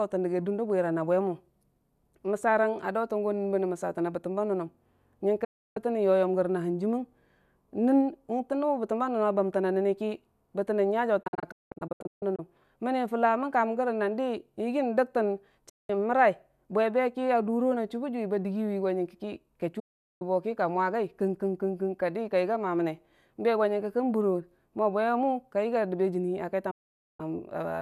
kautən dəgi dum də bwiran a bwemu mobarang a kaurən nən bənən nəngnga təii məsatona bofam ba nən nəm nyəngk bətənən yo yomba nən nəm gəre man hanjəmməng n'nən kən wʊ bərəm, ba non nəm ci bəb təna nənni ki bətənən nya jautangnga kak ki botəmi ba non nom mənni kulla mon kamən gori na dii yoggi dəktən n'mərai bile a beki ddoro na chube jʊvi ba dəkgiwigo nyəngo ki ka chʊwa chiyəyʊ ki kamva gai kɨ, kɨ, kɨ, kɨ, ka də kayəggi ya maa mənne n'be go nyəng kə ki bəre mobwe mʊ kayəggi a dəmbe jənni a kaita